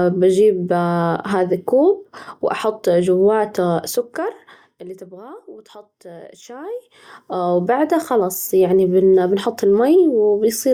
بجيب هذا كوب وأحط جواته سكر اللي تبغاه، وتحط شاي، وبعده خلاص يعني بنحط المي وبيصير